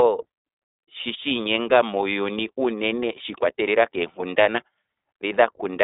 shi tshiinyenga muuyuni, uunene tshi kwatelela keenkundana dhi dha